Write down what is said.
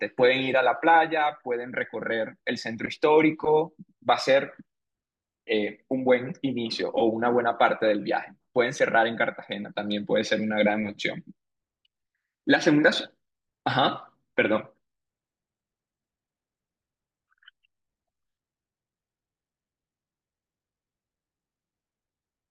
Pueden ir a la playa, pueden recorrer el centro histórico, va a ser eh, un buen inicio o una buena parte del viaje. Pueden cerrar en Cartagena, también puede ser una gran opción. La segunda... Ajá, perdón.